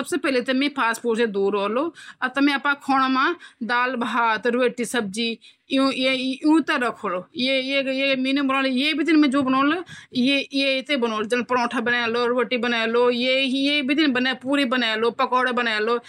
सबसे पहले पाणी छेनू और खाना तह खाना भी खूब चेंडू वो खाना भी अंडर स्टोर करण वो बार बार खेन्दु रेलु और पाणी भी क्या करण की वो एक महीने तक वो पूरा पे लेंदु और अपना सरीर